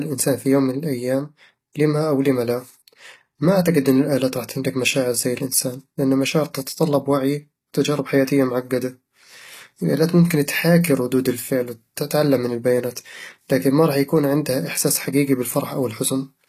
كالإنسان في يوم من الأيام؟ لِمَ أو لِمَ لا؟ ما أعتقد أن الآلات رح تملك مشاعر زي الإنسان، لأن المشاعر تتطلب وعي وتجارب حياتية معقدة الآلات ممكن تحاكي ردود الفعل وتتعلم من البيانات، لكن ما رح يكون عندها إحساس حقيقي بالفرح أو الحزن